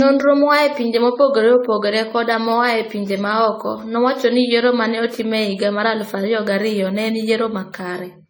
nonro moa e pinje mopogore opogore koda moa e pinje maoko, nowacho ni yiero ma ne otim e higa 2002 ne en yiero makare.